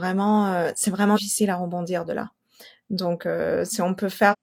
vraiment, euh, c'est vraiment difficile à rebondir de là. Donc, euh, si on peut faire